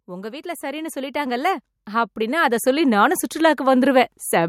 உங்க வீட்ல சரின்னு சொல்லிட்டாங்கல்ல, அப்படினா அத சொல்லி நானும் சுற்றுலாக்கு வந்துருவேன்.